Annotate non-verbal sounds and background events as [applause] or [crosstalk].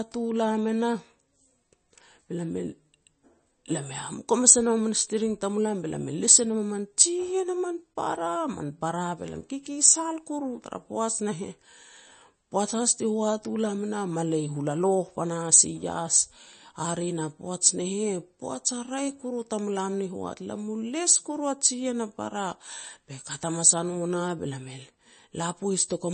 u lam enah, be lam [hesitation] hamuk hamas e nam a min sitiring tamulam be lam e les e nam a man jiien a man para, man para be lam kikisal kuru tara poaj ne heh. Poaj has ti hoat u lam e nah, malei hulaloh panahas i ias, hare na poaj ne heh poaj a raeh kuru tamulam ni hoat. Lam i les kuru, a jiien a para, be kat hamas a no nah be lam e la poij toko